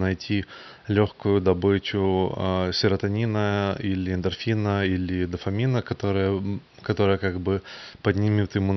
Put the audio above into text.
найти легкую добычу э, серотонина или эндорфина или дофамина, которая, которая как бы поднимет ему